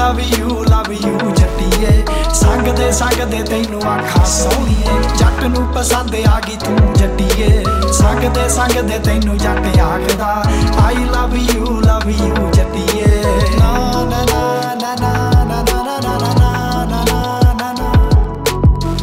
love you love you ਜੱਟ ਸੰਗਦੇ ਸੰਗਦੇ ਤੈਨੂੰ ਆਖਾਂ ਸੋਹਣੀਏ ਜੱਟ ਨੂੰ ਪਸੰਦ ਆ ਗਈ ਤੂੰ ਜੱਟੀਏ ਸੰਗਦੇ ਸੰਗਦੇ ਤੈਨੂੰ ਜੱਟ ਆਖਦਾ I love you love you ਜੱਟੀਏ ਨਾ ਨਾ ਨਾ ਨਾ ਨਾ